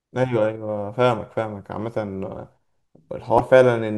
ايوه ايوه فاهمك فاهمك عامه الحوار فعلا